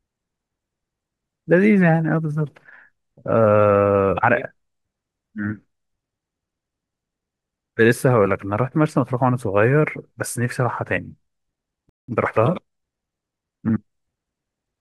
لذيذ يعني اه بالظبط آه عرق م. لسه هقول لك انا رحت مرسى مطروح وانا صغير بس نفسي اروحها تاني انت رحتها م.